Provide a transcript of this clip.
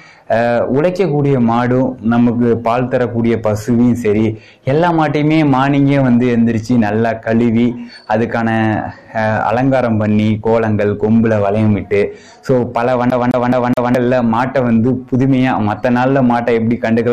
உழைக்கக்கூடிய மாடும் நமக்கு பால் தரக்கூடிய பசுவையும் சரி எல்லா மாட்டையுமே மார்னிங்கே வந்து எந்திரிச்சு நல்லா கழுவி அதுக்கான அலங்காரம் பண்ணி கோலங்கள் கொம்பில் வளையம் விட்டு ஸோ பல வண்ணங்களில் மாட்டை வந்து புதுமையாக மற்ற நாளில் மாட்டை எப்படி